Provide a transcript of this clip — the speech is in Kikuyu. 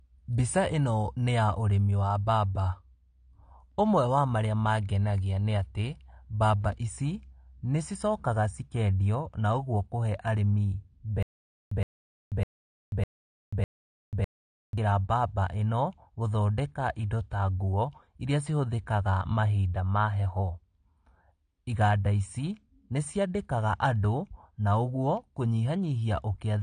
Mbica ĩno nĩ ya ũrĩmi wa mbamba. Ũmwe wa marĩa mangenagia nĩ atĩ, mbamba ici, nĩ cicokaga cikendio na ũguo kũhe arĩmi mbeca. cihũthagĩra mbamba ĩno gũthondeka indo ta nguo, iria cihũthĩkaga mahinda ma heho. Iganda ici nĩ ciandĩkaga andũ na ũguo kũnyihanyihia ũkĩa